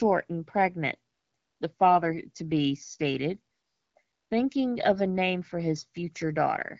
short and pregnant", the father-to-be stated, thinking of a name for his future daughter.